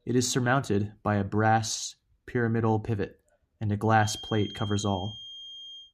It is surmounted by a brass pyramidal pivot and a glass plate covers all.